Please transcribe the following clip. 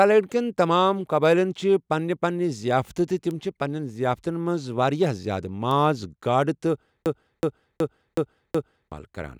ناگالینٛڈ کیٚن تمام قَبٲیِلن چھ پنٕنہِ پپننہِ ضیافتہٕ ، تہٕ تِم چھِ پنٛنیٚن ظِیافتن منٛز واریاہ زیادٕ ماز، گاڈ، تہٕ اِستعمال کَران۔